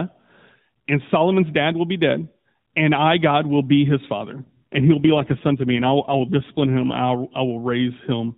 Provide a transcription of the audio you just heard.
and Solomon's dad will be dead, and I, God, will be his father, and he'll be like a son to me, and I will, I will discipline him, I will, I will raise him